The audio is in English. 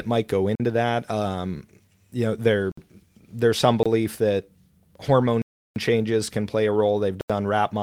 that might go into that. Um, you know, there there's some belief that hormone changes can play a role. They've done rat